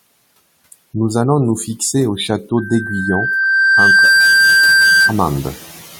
Nous allons nous fixer au château d'Aiguillon, entre Agen et Marmande.